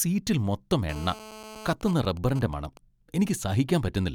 സീറ്റിൽ മൊത്തം എണ്ണ. കത്തുന്ന റബ്ബറിന്റെ മണം. എനിക്ക് സഹിക്കാൻ പറ്റുന്നില്ല